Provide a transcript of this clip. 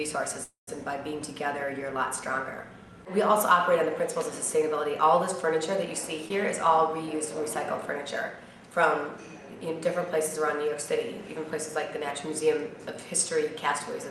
resources, and by being together, you're a lot stronger. We also operate on the principles of sustainability. All this furniture that you see here is all reused and recycled furniture from different places around New York City, even places like the Natural Museum of History castaways that